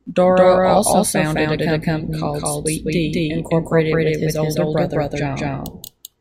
Dorough also founded a company called Sweet D, Incorporated with his older brother John.